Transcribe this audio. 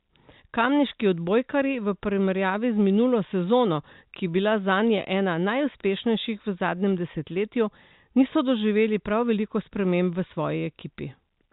Kamniški odbojkarji v primerjavi z minulo sezono, ki je bila zanje ena najuspešnejših v zadnjem desetletju, niso doživeli prav veliko sprememb v svoji ekipi.